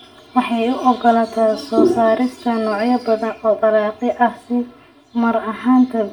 Waxay u ogolaataa soo saarista noocyo badan oo dalagyo ah isla mar ahaantaana